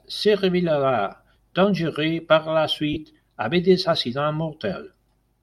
se révèlera dangereux par la suite avec des accidents mortels.